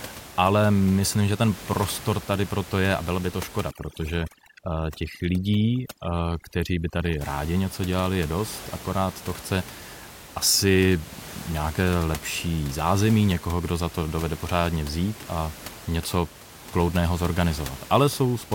ale myslím, že ten prostor tady proto je a bylo by to škoda, protože eh, těch lidí, eh, kteří by tady rádi něco dělali, je dost, akorát to chce asi nějaké lepší zázemí, někoho, kdo za to dovede pořádně vzít a něco kloudného zorganizovat. Ale jsou